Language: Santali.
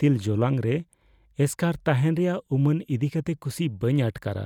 ᱜᱤᱛᱤᱞ ᱡᱚᱞᱟᱝ ᱨᱮ ᱮᱥᱠᱟᱨ ᱛᱟᱦᱮᱱ ᱨᱮᱭᱟᱜ ᱩᱢᱟᱹᱱ ᱤᱫᱤᱠᱟᱛᱮ ᱠᱩᱥᱤ ᱵᱟᱹᱧ ᱟᱴᱠᱟᱨᱟ ᱾